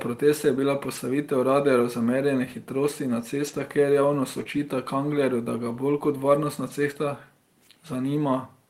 proteste je bila postavitev radarjev za merjenje hitrosti na cestah, kjer javnost očita Kanglerju, da ga bolj kot varnost na cestah zanima